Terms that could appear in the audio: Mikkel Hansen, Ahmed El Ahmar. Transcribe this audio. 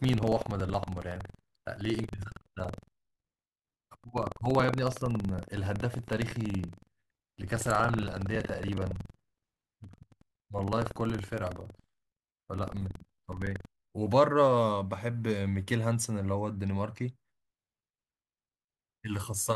مين هو احمد الاحمر يعني لا، ليه انجازات ده هو هو يا ابني اصلا الهداف التاريخي لكأس العالم للأندية تقريبا والله في كل الفرق بقى فلا م- طبيعي وبره بحب ميكيل هانسن اللي هو الدنماركي اللي خسرنا